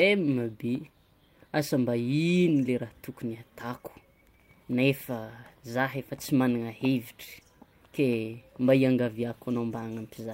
ne asa mba le raha tokony atako nefa zah efa tsy magnana hevitry ke mba hiangaviako anao mba hagnampy